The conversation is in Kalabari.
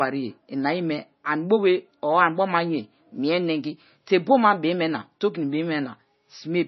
koribariye inayeme ani̱bobe̱ or aniboma ye̱a mi̱e̱ ne̱ngi̱ te̱ bomabi me̱ na tokini bime̱ na simei̱piri.